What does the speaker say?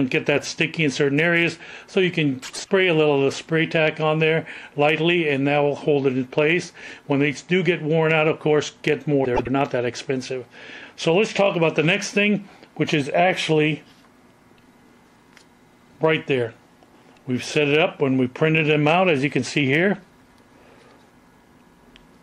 get that sticky in certain areas. So you can spray a little of the spray tack on there lightly and that will hold it in place. When they do get worn out, of course, get more. They're not that expensive. So let's talk about the next thing, which is actually right there. We've set it up when we printed them out, as you can see here.